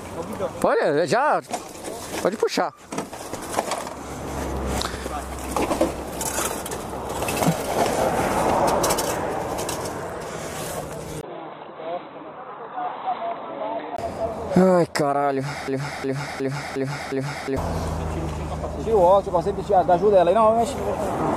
Olha, já... Pode puxar. Ai, caralho. Tira o óculos, o capacete tira, ajuda ela aí. Não, mexe.